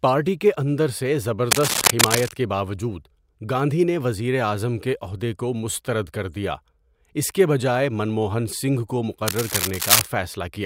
Party کے اندر سے زبردست حمایت کے باوجود، گاندھی نے وزیر اعظم کے عہدے کو مسترد کر دیا، اس کے بجائے منموہن سنگھ کو مقرر کرنے کا فیصلہ کیا۔